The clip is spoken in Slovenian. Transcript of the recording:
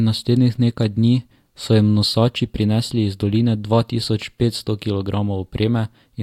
in naslednjih nekaj dni so jim nosači prinesli iz doline dva tisoč pet sto kilogramov opreme